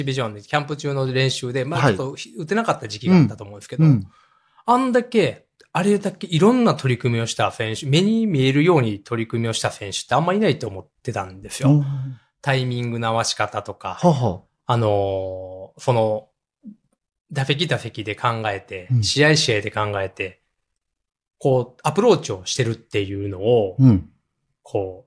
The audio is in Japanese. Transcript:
ビジョンで、キャンプ中の練習で、まあ、ちょっと打てなかった時期があったと思うんですけど、うんうん、あんだけ、あれだけいろんな取り組みをした選手、目に見えるように取り組みをした選手ってあんまいないと思ってたんですよ。うん、タイミングの合わし方とか、ははあのー、その、打席打席で考えて、試合試合で考えて、こう、アプローチをしてるっていうのを、うん、こ